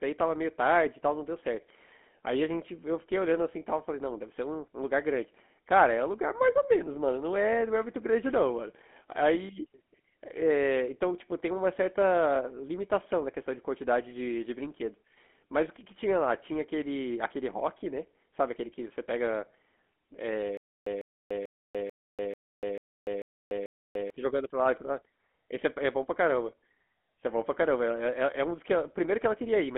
daí tava meio tarde e tal, não deu certo. Aí a gente, eu fiquei olhando assim e tal, falei, não, deve ser um, um lugar grande. Cara, é um lugar mais ou menos, mano. Não é, não é muito grande, não, mano. Aí. é, então, tipo, tem uma certa limitação na questão de quantidade de, de brinquedo. Mas o que que tinha lá? Tinha aquele, aquele rock, né? Sabe aquele que você pega. é, jogando pra lá e pra lá. Esse é, é bom pra caramba. Isso é bom pra caramba. É, é- é um dos que. ela- Primeiro que ela queria ir, mas